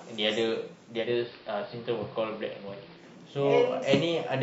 and the other the other uh symptom would call black and white so any